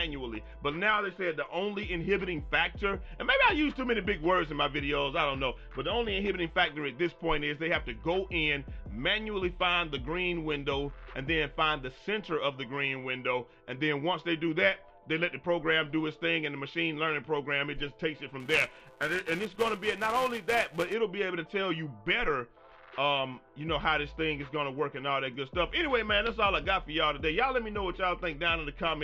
manually. But now they said the only inhibiting factor, and maybe I use too many big words in my videos, I don't know. But the only inhibiting factor at this point is they have to go in, manually find the green window, and then find the center of the green window. And then once they do that, they let the program do its thing and the machine learning program, it just takes it from there. And, it, and it's gonna be, not only that, but it'll be able to tell you better um, you know, how this thing is gonna work and all that good stuff. Anyway, man, that's all I got for y'all today. Y'all let me know what y'all think down in the comments